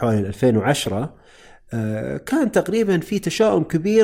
حوالي 2010 آه، كان تقريبا في تشاؤم كبير